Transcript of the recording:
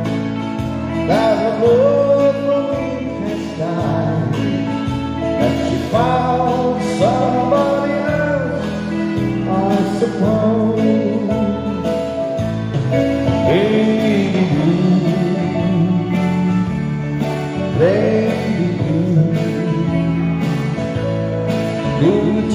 cry That her love for me has died That she found close.